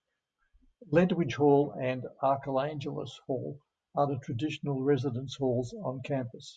Ledwidge Hall and Archangelus Hall are the traditional residence halls on campus.